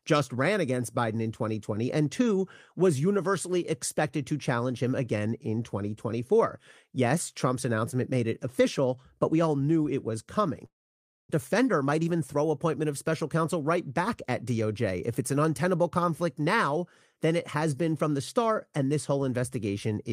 just ran against Biden in 2020, and two, was universally expected to challenge him again in 2024. Yes, Trump's announcement made it official, but we all knew it was coming. defender might even throw appointment of special counsel right back at DOJ if it's an untenable conflict now than it has been from the start, and this whole investigation